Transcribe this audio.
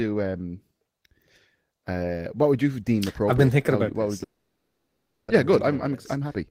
you um uh what would you deem appropriate? I've been thinking about what what would Yeah, good. I'm I'm this. I'm happy.